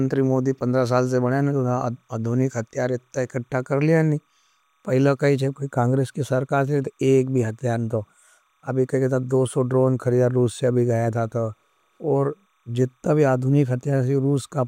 मोदी पंद्रह साल से बनाया, अधुनिक अथ्यार इत्ता एकठा कर लिया नहीं। पहला कही जब कोई कांग्रेश की सरकार थी तो एक भी अथ्यार नहीं थो। अभी कही दो सौ ड्रोन खरिया रूस से अभी गए था तो। और जित्ता भी अधुनिक अथ्यार से रूस